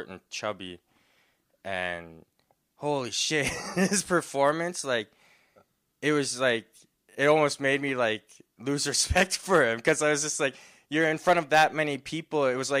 and chubby, and holy shit, his performance, like, it was like, it almost made me like lose respect for him because I was just like, you're in front of that many people. It was like